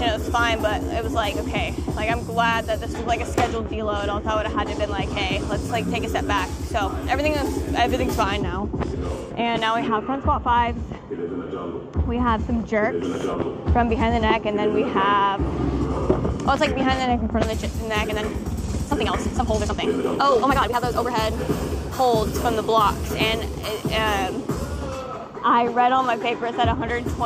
it was fine, but it was like, okay, like I'm glad that this was like a scheduled deload, although I would have had to been like, hey, let's like take a step back. So everything is, everything's fine now. And now we have front squat fives, we have some jerks from behind the neck, and then we have, oh, it's like behind the neck, in front of the neck, and then something else, some poles or something. Oh, oh my God, we have those overhead poles from the blocks. And um, I read all my papers at